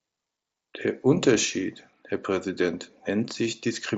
Der Unterschied, Herr Präsident, nennt sich